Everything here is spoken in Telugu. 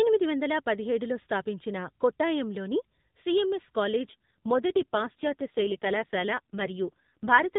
పద్దెనిమిది వందల పదిహేడులో స్థాపించిన కొట్టాయంలోని సిఎంఎస్ కాలేజ్, మొదటి పాశ్చాత్య శైలి కళాశాల మరియు